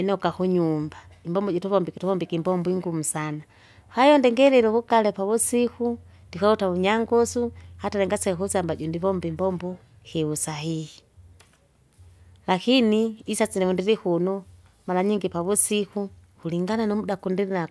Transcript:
gakunyumba imbombo ijituvombike tuvombike imbombo ingumu sana, kwahiyo ndingirirya uwugale pavusiku, ndikolota vunyangusu, hata lingaseya ukusyamba jundivomba imbombo, kiusahihi. Lakini, isasile undilikuno, maranyingi pavusiku, kulingana numda kundilinakwe